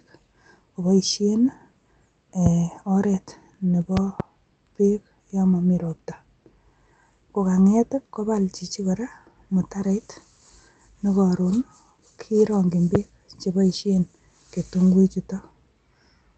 keboishien oretab beek yon momii roptaa. Kanget kobal Chichi kora mutaroit nekoroon kerongyiin beek cheboishien ketunguichutok.